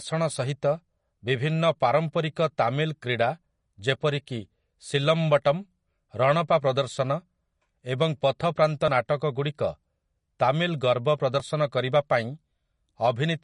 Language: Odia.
ଭାଷଣ ସହିତ, ବିଭିନ୍ନ ପାରମ୍ପରିକ ତାମିଲ କ୍ରୀଡ଼ା ଯେପରିକି ସିଲମ୍ବଟ୍ଟମ୍, ରଣପା ପ୍ରଦର୍ଶନ, ଏବଂ ପଥପ୍ରାନ୍ତ ନାଟକଗୁଡ଼ିକ ତାମିଲ୍ ଗର୍ବ ପ୍ରଦର୍ଶନ କରିବାପାଇଁ ଅଭିନୀତ